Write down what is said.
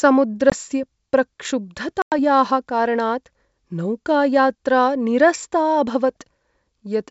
समुद्रस्य प्रक्षुब्धतायाः कारणात् नौकायात्रा निरस्ता अभवत्, यत्